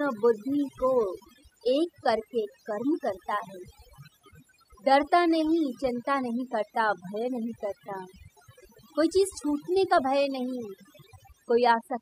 और बुद्धि को एक करके कर्म करता है डरता नहीं चिंता नहीं करता भय नहीं करता कोई चीज़ छूटने का भय नहीं कोई आसक्ति